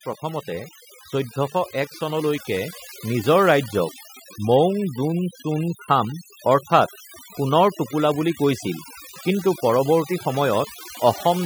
প্ৰথমতে ১৪০১ চনলৈকে নিজৰ ৰাজ্যক 'মৌঙ দুন চুন খাম' অৰ্থাৎ সোণৰ টোপোলা বুলি কৈছিল কিন্তু পৰৱৰ্তী সময়ত অসম